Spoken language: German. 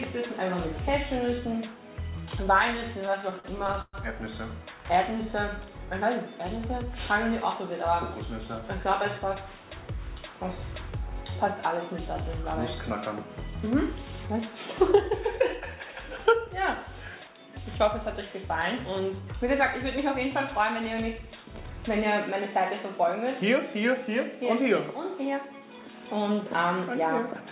wissen, einfach mit Cashewnüssen, Walnüssen, was auch immer. Erdnüsse. Erdnüsse. Ich weiß nicht, Erdnüsse fangen die auch so mit, aber Kokosnüsse. ich glaube, es passt, passt, passt alles mit da drin, glaube ich. Nussknackern. Mhm. Was? ja. Ich hoffe, es hat euch gefallen und wie gesagt, ich würde mich auf jeden Fall freuen, wenn ihr mich, wenn ihr meine Seite verfolgen würdet. Hier, hier, hier, hier und hier. Und hier. Und ähm, ja,